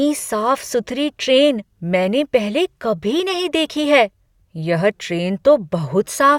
साफ सुथरी ट्रेन मैंने पहले कभी नहीं देखी है। यह ट्रेन तो बहुत साफ